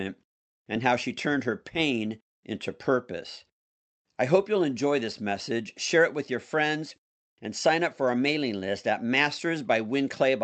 and how she turned her pain into purpose. I hope you'll enjoy this message, share it with your friends, and sign up for our mailing list at mastersbywinnclaybaugh.com.